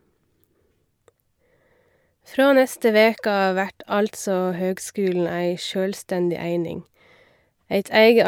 Frå neste veke av vert altså høgskulen ei sjølvstendig eining, eit eige